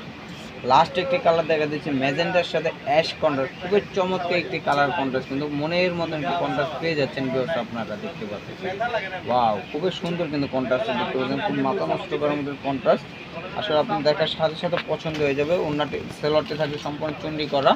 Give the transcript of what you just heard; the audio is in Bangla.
লাস্ট একটি কালার দেখা দিচ্ছে ম্যাজেন্টার সাথে অ্যাশ কন্ট্রাস্ট খুবই চমৎকার একটি কালার কন্ট্রাস্ট কিন্তু মনের মতন একটি কন্ট্রাস্ট পেয়ে যাচ্ছেন বিয়স আপনারা দেখতে পাচ্ছেন ওয়াও খুবই সুন্দর কিন্তু কন্ট্রাস্ট দেখতে পাচ্ছেন খুব মাথা নষ্ট করার মতো কন্ট্রাস্ট আসলে আপনার দেখার সাথে সাথে পছন্দ হয়ে যাবে অন্যটি সেলরটি থাকবে সম্পূর্ণ চুন্ডি করা